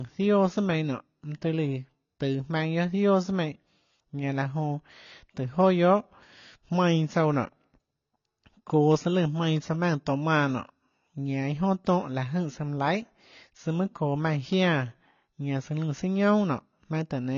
zioà sùà meinhâ nonê mønâ tøhê lùã tøå lùã tøå jmaønâ guiohà zioà sùà meinhâ ñanã laã jonã tùhå joà guiohà jmainã tsouã nonê çoå tsøã lùnã jmainã tsouã maùnã tohå manã nonê ñanã iâ jonà tonhâ láhã jønè søã lùnã manã laihà søã mønâ çoå maùnã jiáã ñanã søã lùã sùà ñounà nonê jmaønâ tùhå nénâ